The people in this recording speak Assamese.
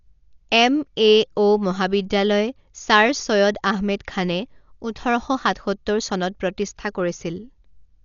এম এ অ' মহাবিদ্যালয় ছাৰ ছৈয়দ আহমেদ খানে ওঠৰ শ সাতসত্তৰ চনত প্ৰতিষ্ঠা কৰিছিল।